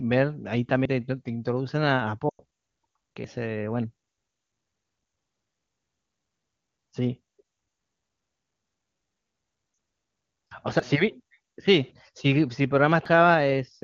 ver, ahí también te, te introducen a, a Po, que es, eh, bueno, sí. O sea, si vi- sí, si, si programaste Java es